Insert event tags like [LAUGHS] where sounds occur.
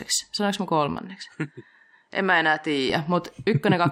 Sanoinko mä kolmanneksi? [LAUGHS] en mä enää tiedä, mutta ykkönen, kakkonen